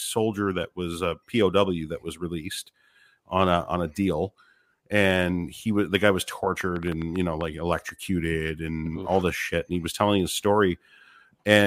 soldier that was a POW that was released on a on a deal, and he was the guy was tortured and you know like electrocuted and all this shit, and he was telling his story,